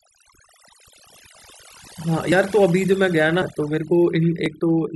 हाँ यार तो अभी जो मैं गया ना तो मेरे को इन एक तो